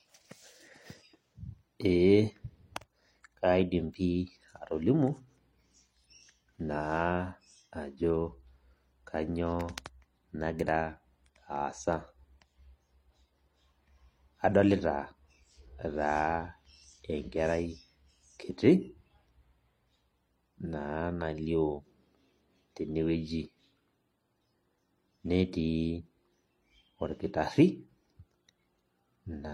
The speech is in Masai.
Ee kaidim pi atolimu, naa ajo kanyioo nagira aasa. Adolita taa enkerai kiti, naa nalio tenewueji. Netii orkitarri,